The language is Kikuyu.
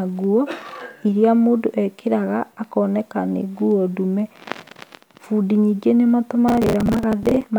nguo iria mũndũ ekĩraga akoneka nĩ nguo ndume. Bundi ningĩ nĩ matũmagĩra magathĩ